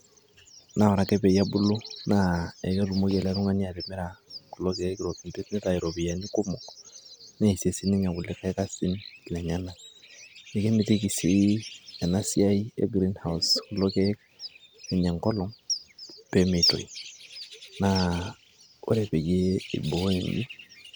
Na ore ake peyie ebulu, na ketumoki ele tung'ani atimira kulo keek pitau iropiyiani kumok neesie sininye kulikae kasin lenyanak. Ekemitiki sii enasiai e greenhouse kulo keek enya enkolong pemeitoi. Naa ore peyie iboi